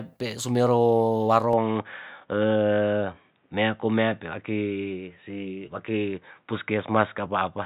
pe sumero warong mea kumea pe aki si waki puskesmas kapa apa